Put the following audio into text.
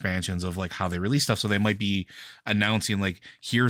expansions of like how they release stuff so they might be announcing like here's